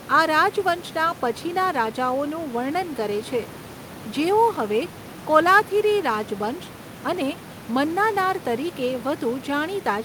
આ રાજવંશના પછીના રાજાઓનું વર્ણન કરે છે જેઓ હવે કોલાથિરી રાજવંશ અને મન્નાનાર તરીકે વધુ જાણીતા